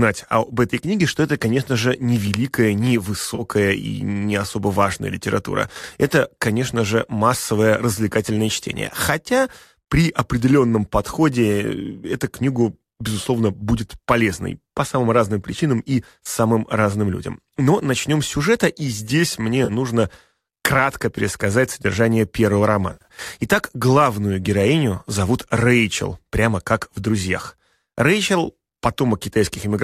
знать об этой книге, что это, конечно же, не великая, не высокая и не особо важная литература. Это, конечно же, массовое развлекательное чтение. Хотя при определенном подходе э, эту книгу безусловно, будет полезной по самым разным причинам и самым разным людям. Но начнем с сюжета, и здесь мне нужно кратко пересказать содержание первого романа. Итак, главную героиню зовут Рэйчел, прямо как в «Друзьях». Рэйчел потомок китайских